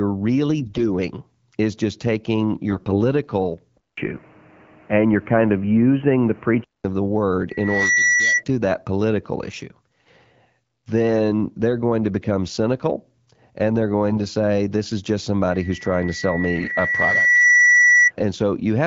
really doing is just taking your political issue and you're kind of using the preaching of the word in order to get to that political issue, then they're going to become cynical and they're going to say, This is just somebody who's trying to sell me a product. And so you have